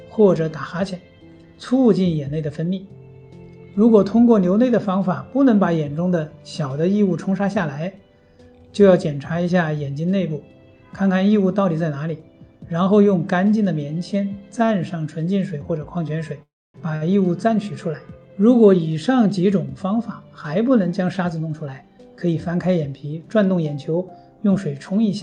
或者打哈欠，促进眼泪的分泌。如果通过流泪的方法不能把眼中的小的异物冲刷下来，就要检查一下眼睛内部，看看异物到底在哪里，然后用干净的棉签蘸上纯净水或者矿泉水，把异物蘸取出来。如果以上几种方法还不能将沙子弄出来，可以翻开眼皮，转动眼球，用水冲一